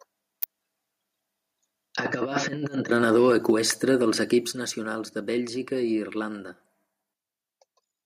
Acabà fent d'entrenador eqüestre dels equips nacionals de Bèlgica i Irlanda.